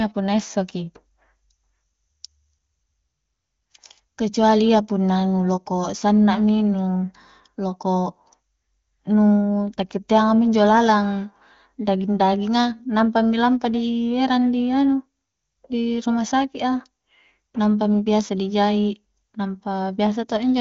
punna essoki kecuali iya punna nu loko sanna mi nu loko' nu takkiteang a mi injo lalang daging-daginga nampa mi lampa dierang di anu di rumah saki' a nampa mi biasa di jai' nampa biasa to' injo